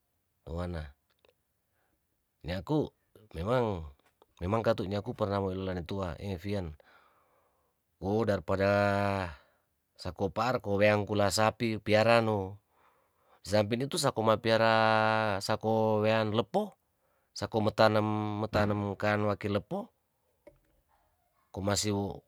toana niaku memang katu nyaku pernah wai lelolenatua eh fien wo darpada sakopar koweangkula sapi piarano binitu sako ma piara sako wean lepoh sako motenem motanem mokaan waki lepoh komasio.